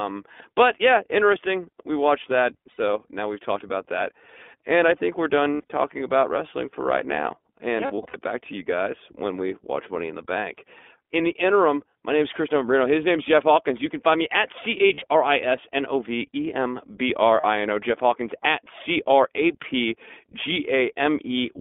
Um, but yeah, interesting. We watched that, so now we've talked about that, and I think we're done talking about wrestling for right now. And yep. we'll get back to you guys when we watch Money in the Bank. In the interim, my name is Chris Novembrino. His name's Jeff Hawkins. You can find me at C H R I S N O V E M B R I N O. Jeff Hawkins at C R A P G A M E